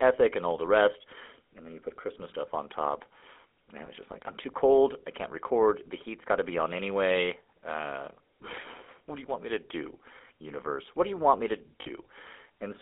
ethic and all the rest. And then you put Christmas stuff on top. And I was just like, I'm too cold. I can't record. The heat's got to be on anyway. Uh, what do you want me to do, universe? What do you want me to do? And